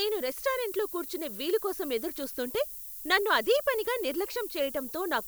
నేను రెస్టారెంట్లో కూర్చునే వీలు కోసం ఎదురుచూస్తుంటే, నన్ను అదేపనిగా నిర్లక్ష్యం చేయటంతో నాకు